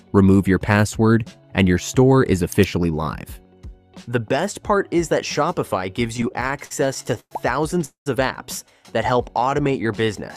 remove your password, and your store is officially live. The best part is that Shopify gives you access to thousands of apps that help automate your business.